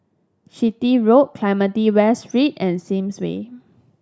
Chitty Road Clementi West Street and Sims Way